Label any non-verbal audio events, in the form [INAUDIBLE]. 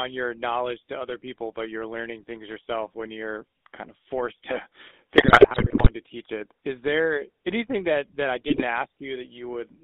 your knowledge to other people, but you're learning things yourself when you're kind of forced to [LAUGHS] figure out how you're going to teach it. Is there anything that that I didn't ask you that you would